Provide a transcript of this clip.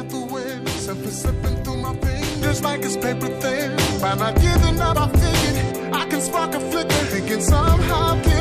this paper thin. By not giving up, I'm thinking I can spark a flicker. Thinking somehow can